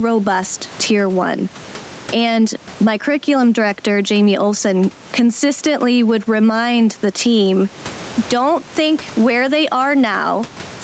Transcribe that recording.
robust tier 1 and my curriculum director, Jamie Olson, consistently would remind the team don't think where they are now